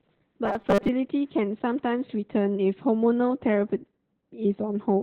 but fertility can sometimes return if hormonal therapy is on hold